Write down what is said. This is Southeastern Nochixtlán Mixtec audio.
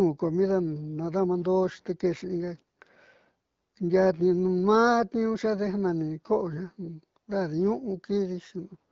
nu'un comidando ndoadaantodo te kexi inga ndiaa maá tiiñu xede ja nani ko'o jiaa dajdi ñu'u kidixi